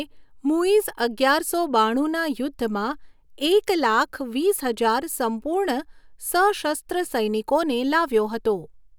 મુઇઝ અગિયારસો બાણુંના યુદ્ધમાં એક લાખ વીસ હજાર સંપૂર્ણ સશસ્ત્ર સૈનિકોને લાવ્યો હતો.